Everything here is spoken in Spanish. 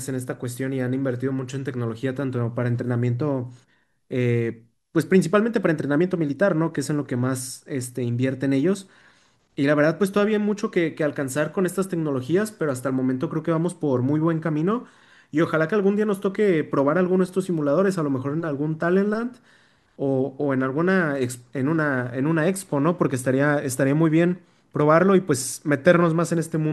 en esta cuestión y han invertido mucho en tecnología, tanto para entrenamiento, eh, pues principalmente para entrenamiento militar, ¿no? Que es en lo que más este, invierten ellos. Y la verdad, pues todavía hay mucho que, que alcanzar con estas tecnologías, pero hasta el momento creo que vamos por muy buen camino y ojalá que algún día nos toque probar alguno de estos simuladores, a lo mejor en algún Talentland. o, o en alguna ex- en una, en una expo, ¿no? Porque estaría, estaría muy bien probarlo y pues meternos más en este